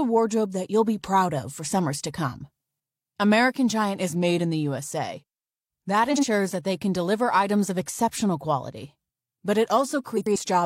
a wardrobe that you'll be proud of for summers to come. American Giant is made in the USA. That ensures that they can deliver items of exceptional quality, but it also creates jobs